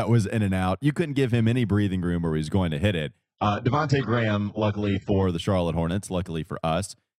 was in and out. You couldn't give him any breathing room where he was going to hit it. Uh, Devonte Graham, luckily for the Charlotte Hornets, luckily for us,